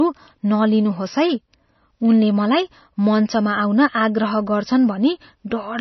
नलिनुहोस् है। उनले मलाई मञ्चमा आउन आग्रह गर्छन् भनी डर